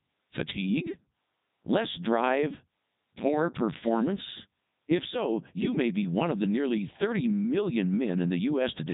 fatigue, less drive, poor performance? If so, you may be one of the nearly 30 million men in the U.S. today